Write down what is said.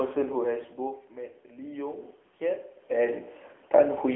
Person Who has Both Met Lee Yong Kiat and Tan Hwee